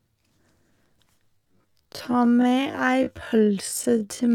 Ta med ei pølse til